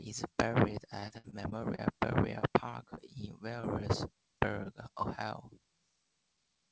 is buried at Memorial Burial Park in Wheelersburg, Ohio.